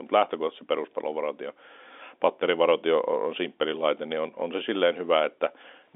mutta lähtökohtaisesti peruspalovarotio, patterivarotio on simppelin laite, niin on, on se silleen hyvä, että